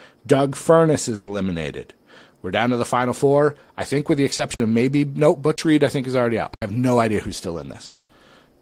Doug Furnas is eliminated. We're down to the final four. I think, with the exception of maybe, nope, Butch Reed, I think, is already out. have no idea who's still in this.